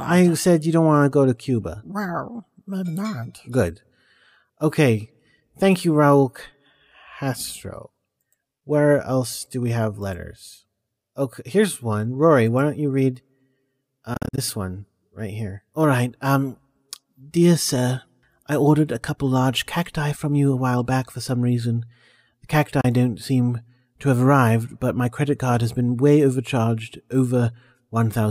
I said you don't want to go to Cuba. Well, maybe not. Good. Okay. Thank you, Raul Castro. Where else do we have letters? Okay, here's one. Rory, why don't you read uh, this one right here? All right. Um, dear sir, I ordered a couple large cacti from you a while back for some reason. The cacti don't seem to have arrived, but my credit card has been way overcharged over